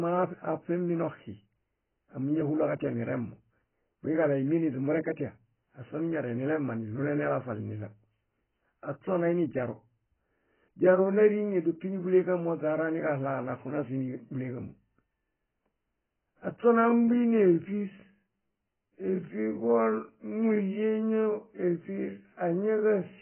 moo áṗemi noxi, ámiñahulo katianiremo, muiġaɭo aa ímieṗ niźumurẽkatia asoiñareŋ nilemma niɭulenelafali niɭew. Aśoo nainiźaro. Źaro náriiŋe dépiniḃuleġamo oźaraniġaɭaa naxunazim níḃuleġamo. Aśo nambuini éṗis. Éṗiġo- muɭie ñoo éṗiañaġasie